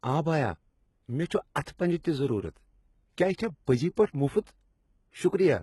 آ بایا، مےٚ چھ اتھہ پنج تِہ ضرورت۔ کیا یہ چھا پٔزۍ پٲٹھۍ مفت؟ شکریہ!